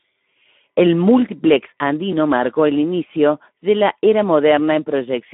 El Multiplex Andino marcó el inicio de la era moderna en proyección